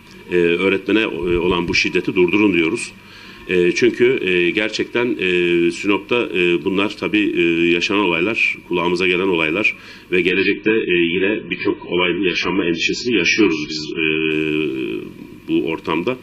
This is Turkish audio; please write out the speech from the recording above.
e, öğretmene e, olan bu şiddeti durdurun diyoruz. E, çünkü e, gerçekten e, Sinop'ta e, bunlar tabii e, yaşanan olaylar, kulağımıza gelen olaylar ve gelecekte e, yine birçok olayın yaşanma endişesini yaşıyoruz biz e, bu ortamda.